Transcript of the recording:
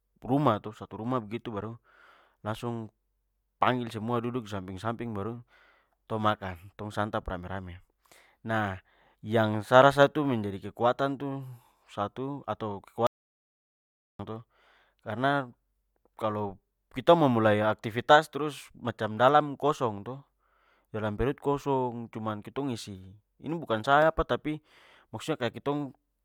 rumah tu satu rumah- begitu baru langsung panggil semua duduk samping-samping baru tong makan, tong santap rame-rame. Nah yang sa rasa tu menjadi kekuatan tu satu atau kekuatan tu karna kalo kita mulai aktiviats trus macam dalam kosong to dalam perut-kosong cuman ketong isi ini bukan sa apa tapi maksudnya kaya ketong